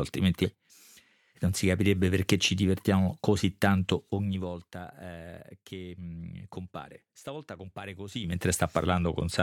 altrimenti non si capirebbe perché ci divertiamo così tanto ogni volta eh, che mh, mm, compare. Stavolta compare così mentre sta parlando con